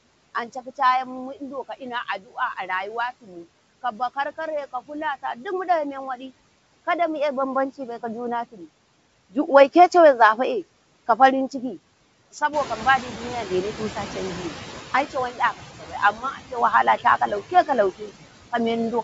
anca kic'yam mudoka ina addu'a a rayuwa tumu ka bakar-kare ka falata gid muɗawe men waɗi kada mu'eh bam-bamcibai ka juna tum waike cawe zafa'eh ka farin ciki saboda mbadi duniya denetumsa canjine ai cawan “yaka kicabai amma anca wahala shaka lauke kalauke ka mendo